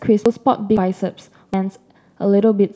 Christmas will spot bigger biceps while hands a little bit